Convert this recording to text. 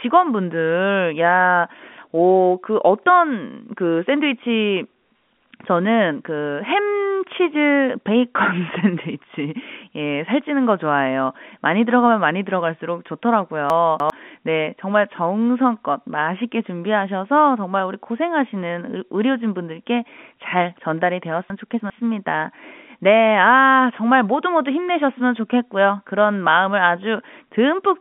직원분들 오늘. 야, 오, 그 어떤 그 샌드위치 저는 그햄 크림치즈 베이컨 샌드위치. 예, 살찌는 거 좋아해요. 많이 들어가면 많이 들어갈수록 좋더라고요. 네, 정말 정성껏 맛있게 준비하셔서 정말 우리 고생하시는 의료진 분들께 잘 전달이 되었으면 좋겠습니다. 네, 아, 정말 모두 모두 힘내셨으면 좋겠고요. 그런 마음을 아주 듬뿍듬뿍